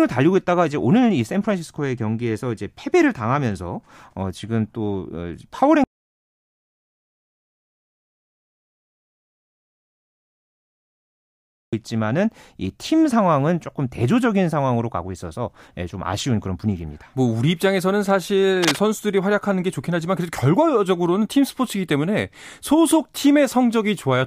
달리고 있다가 이제 오늘 이 샌프란시스코의 경기에서 이제 패배를 당하면서 어 지금 또 어, 파워랭킹에서도 있지만은 이 팀 상황은 조금 대조적인 상황으로 가고 있어서 예, 좀 아쉬운 그런 분위기입니다. 뭐 우리 입장에서는 사실 선수들이 활약하는 게 좋긴 하지만 그래도 결과적으로는 팀 스포츠이기 때문에 소속 팀의 성적이 좋아야